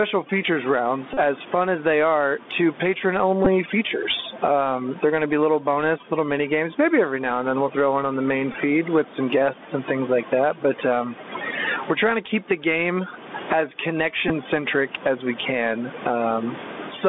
special features rounds, as fun as they are, to patron only features. Um, they're going to be little bonus, little mini games. Maybe every now and then we'll throw one on the main feed with some guests and things like that. But um, we're trying to keep the game as connection centric as we can um, so